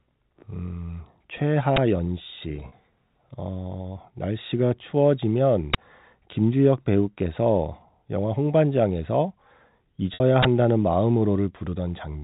음, 최하연 씨 어, 날씨가 추워지면 김주혁 배우께서 영화 홍반장에서 잊어야 한다는 마음으로를 부르던 장면